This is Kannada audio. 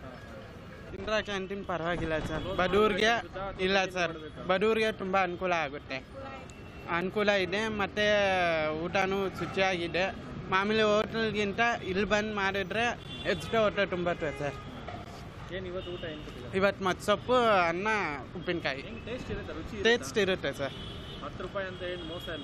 ಇಂದ್ರ ಕ್ಯಾಂಟೀನ್ ಪರವಾಗಿಲ್ಲ ಸರ್ ಬಡವ್ರಿಗೆ ಇಲ್ಲ ಸರ್ ಬಡವ್ರಿಗೆ ತುಂಬ ಅನುಕೂಲ ಆಗುತ್ತೆ ಅನುಕೂಲ ಇದೆ ಮತ್ತು ಊಟನೂ ಶುಚಿಯಾಗಿದೆ ಮಾಮೂಲಿ ಹೋಟೆಲ್ಗಿಂತ ಇಲ್ಲಿ ಬಂದು ಮಾಡಿದ್ರೆ ಎಷ್ಟು ಹೋಟೆಲ್ ತುಂಬತ್ತೆ ಸರ್ ಏನು ಇವತ್ತು ಊಟ ಇವತ್ತು ಮತ್ತು ಸೊಪ್ಪು ಅನ್ನ ಉಪ್ಪಿನಕಾಯಿ ಟೇಸ್ಟ್ ಇರುತ್ತೆ ಸರ್ ಹತ್ತು ರೂಪಾಯಿ ಅಂತ ಏನು ಮೋಸ ಇಲ್ಲ